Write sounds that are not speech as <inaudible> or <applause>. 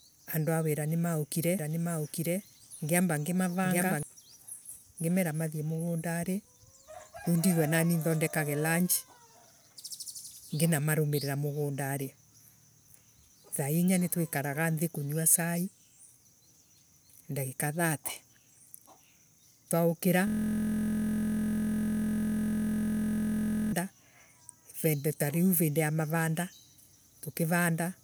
Andua wira ni maukire. ngiamba ngimavanga ngimera mathie mugundani. <noise> Ndigwe nanie nthondekaraga nthi kunywa cai ndagika thate. Twaukira vindi ta riu vindugwa mavanda tukivanda